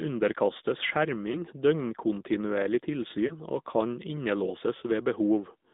underkastes skjerming, døgnkontinuerlig tilsyn og kan innelåses ved behov.